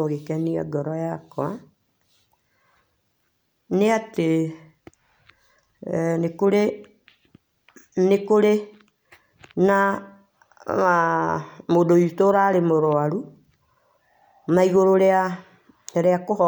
ũgĩkenia ngoro yakwa nĩ atĩ eeh nĩkũrĩ nĩkũrĩ na[aah] mũndũ witũ ũrarĩ mũrwarũ na igũrũ rĩa kũhoya